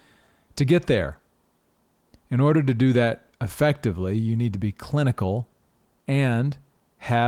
to get there. In order to do that effectively, you need to be clinical and have